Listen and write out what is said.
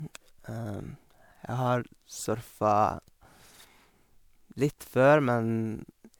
Jeg har surfa litt før, men